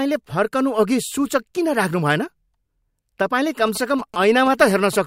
फर्कनुअघि सूचक किन राख्नुभएन? तपाईँले कमसेकम ऐनामा त हेर्न